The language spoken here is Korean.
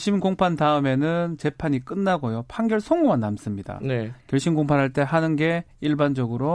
공판 다음에는 재판이 끝나고요. 판결 송후만 남습니다. 네. 결심 공판할 때 하는 게 일반적으로